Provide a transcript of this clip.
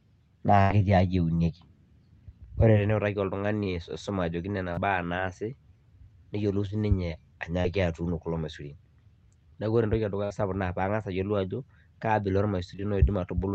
Na kaji eunieki? Ore teniutaki oltung'ani aisuma ajoki nena baa naasie, neyiolou sininye anyaaki atuuno kulo maisurin. Neeku ore entoki edukuya sapuk na ping'as ayiolou ajo, kaabila ormaisurin oidim atubulu